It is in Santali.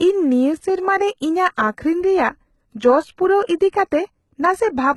ᱤᱧ ᱱᱤᱭᱟᱹ ᱥᱮᱨᱢᱟ ᱨᱮ ᱤᱧᱟᱹᱜ ᱟᱹᱠᱷᱨᱤᱧ ᱨᱮᱭᱟᱜ ᱡᱚᱥ ᱯᱩᱨᱟᱹᱣ ᱤᱫᱤ ᱠᱟᱛᱮᱜ ᱱᱟᱥᱮ ᱵᱷᱟᱵᱽᱱᱟ